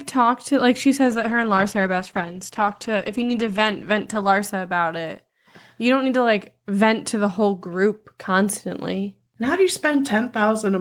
talk to like she says that her and Larsa are best friends. Talk to if you need to vent, vent to Larsa about it. You don't need to like vent to the whole group constantly. And how do you spend ten thousand a